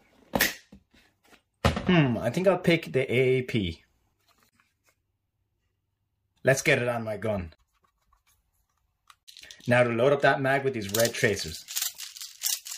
Hmm, I think I'll pick the AAP. Let's get it on my gun. Now to load up that mag with these red tracers.